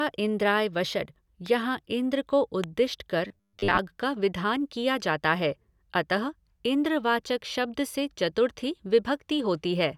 इन्द्राय वषड यहाँ इन्द्र को उद्दिष्ट कर त्याग का विधान किया जाता है, अतः इन्द्रवाचक शब्द से चतुर्थी विभक्ति होती है।